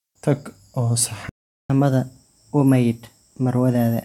Tag oo saxamada uu maydh marwadada